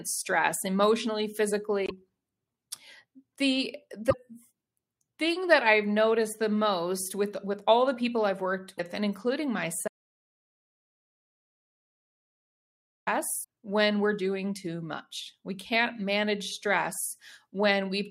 stress emotionally, physically, the the thing that I've noticed the most with with all the people I've worked with and including myself stress when we're doing too much. We can't manage stress when we've